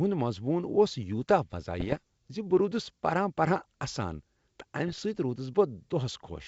تہند مضمون اوس یوتاہ مزاحیہ ز بہ رُودس پران پران اسان تہٕ امہ سۭتۍ رودس بہٕ دۄہس خۄش۔